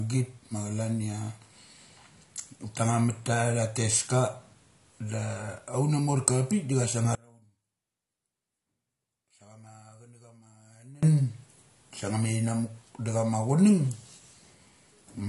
git ma calan ia tung ammat ta tha tes ka ia auna morka avapik de cha sung ar aun. Sa chams chunak ama unnun sa cha mathinamuk. Da chama chunang